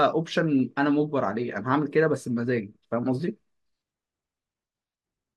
اوبشن انا مجبر عليه انا هعمل كده بس بمزاجي فاهم قصدي